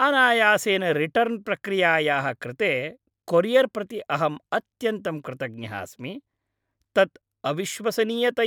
अनायासेन रिटर्न् प्रक्रियायाः कृते कोरियर् प्रति अहम् अत्यन्तं कृतज्ञः अस्मि, तत् अविश्वसनीयतया